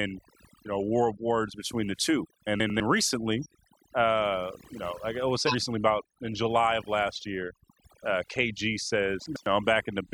been you know, war of words between the two. And then recently, uh, you know, I would say recently about in July of last year, uh, KG says, you know, I'm back in the